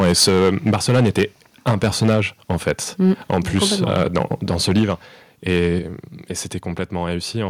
Et ce Barcelone était un personnage, en fait, mm. en plus, dans, dans ce livre. Et, c'était complètement réussi, en